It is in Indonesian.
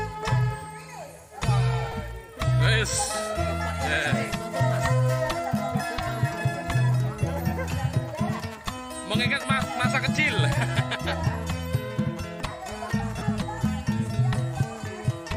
masa kecil.